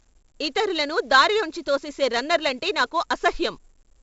ఇతరులను దారిలోంచి తోసేసే రన్నర్లంటే నాకు అసహ్యం.